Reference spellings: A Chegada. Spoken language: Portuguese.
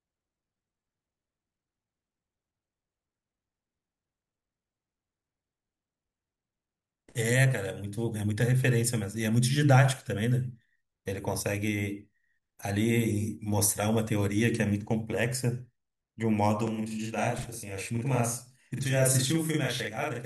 É, cara, é muito, é muita referência mesmo. E é muito didático também, né? Ele consegue. ali mostrar uma teoria que é muito complexa de um modo muito didático, assim, eu acho muito massa. E tu já assistiu o filme A Chegada,